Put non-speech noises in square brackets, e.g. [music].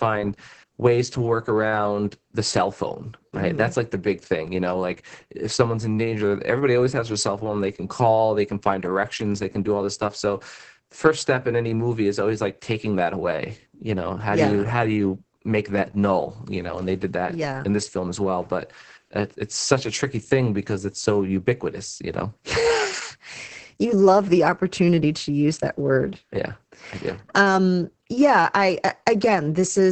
find ways to work around the cell phone, right? Mm-hmm. That's like the big thing, you know, like if someone's in danger, everybody always has their cell phone, they can call, they can find directions, they can do all this stuff. So the first step in any movie is always like taking that away. You know, how do yeah. you how do you make that null, you know, and they did that yeah. in this film as well, but it, it's such a tricky thing because it's so ubiquitous, you know. [laughs] you love the opportunity to use that word. Yeah, I do. Um, yeah, I, I again, this